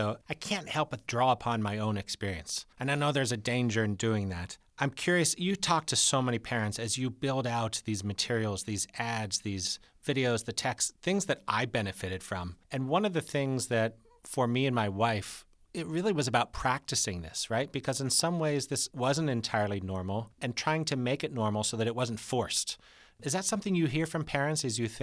so, I can't help but draw upon my own experience. And I know there's a danger in doing that. I'm curious, you talk to so many parents as you build out these materials, these ads, these videos, the text, things that I benefited from. And one of the things that for me and my wife it really was about practicing this, right? Because in some ways, this wasn't entirely normal and trying to make it normal so that it wasn't forced. Is that something you hear from parents as you think